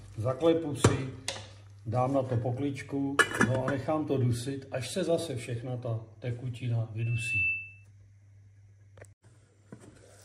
zaklepu si, dám na to pokličku, no a nechám to dusit, až se zase všechna ta tekutina vydusí.